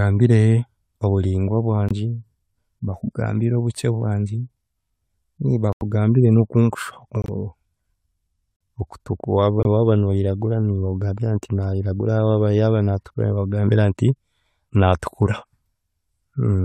bakugambire oburingwa bwangye, bakugambire obukye bwangye, bakugambire n’okunkushwa okutuku waaba waaba noiragura nibakugambira nti nairagura waaba yaaba naatukura, nibakugambira nti naatukura